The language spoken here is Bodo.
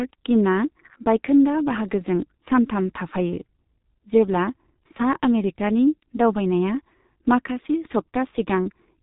किनआ बायखोन्दा बाहागोजों सानथाम थाफायो, जेब्ला सा आमेरिकानि दावबायनाया माखासे सप्ता सिगां